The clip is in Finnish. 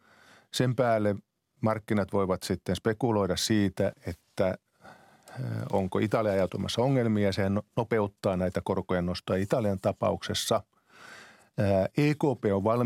Sen päälle markkinat voivat sitten spekuloida siitä, että onko Italia ajautumassa ongelmia. Sehän nopeuttaa näitä korkojen nostoja Italian tapauksessa – EKP on